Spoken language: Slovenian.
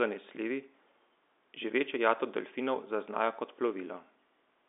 zanesljivi, že večjo jato delfinov zaznajo kot plovilo.